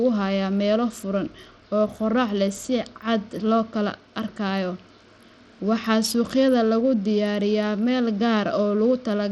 hayaa meelo furan oo qorrax leh oo si cad loo kala arkayo. Waxaa suuqyada lagu diyaariyaa meel gaar ah oo loogu talagalay